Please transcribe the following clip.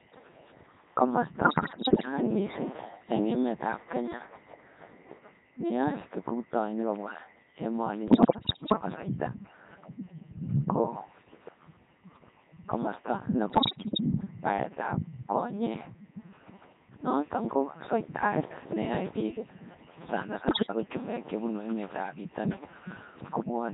Komosto ne naat missing, neyae kiruptoinik kobwa emaninyon bo Kenya ko komosto nebo baetab konyek anan konyokoseita ko, soitaet neyae bik ih sana sana ko chumbek kobun emetab bitonin.